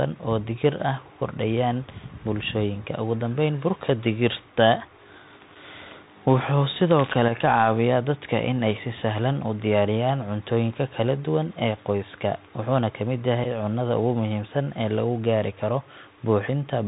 oo digir ah ka korodhayaan bulshooyinka. Ugu dambeyn, burka digirta wuxuu sidoo kale ka caawiyaa dadka in ay si sahlan u diyaariyaan cuntooyinka kala duwan ee qoyska, wuxuuna ka mid yahay cunnada ugu muhiimsan ee lagu gaari karo buuxinta